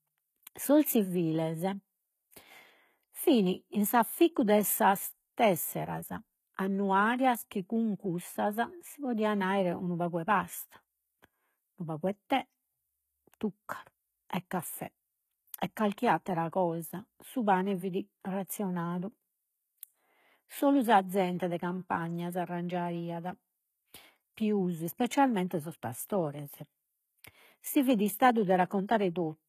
Sos ziviles fin in s'afficcu de tesseras annuarias chi cun cussas si podiat aere unu pagu 'e pasta, unu pagu 'e te, tuccaru e caffè e carchi attera cosa. Su pane fit razzionadu. Solu sa zente de campagna s'arrangiaiat, pius specialmente sos pastores. Si fit istadu de raccontare totu